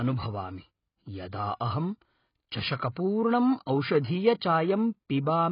अनुभवामि यदा अहम् चषकपूर्णम् ओषधीयचायं पिबामि।